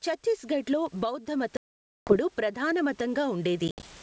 ఛత్తీస్గఢ్లో బౌద్ధమతం ప్రధాన మతంగా ఉండేది.